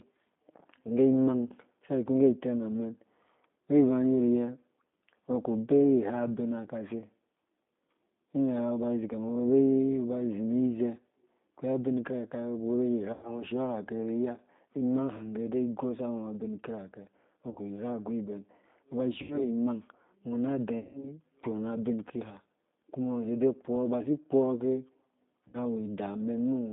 ngge imang sa ikingge iten amɛn ungo ku bee igha abin kasei ru nyaka ungo ba zi kama ungo ba bee ungo ba uzi ni ize koi abin kirake ungo ku riiya imang ha ngge ide igosa ungo abin kirake ungo ki igha ugu ibɛn ungo uba ushiɔ mang ungo na dɛɛ ikpona abinkiha kuma ungo usin idee kpɔɔ, ungo ubasi ikpoɔ ke, awu idamen nu ungo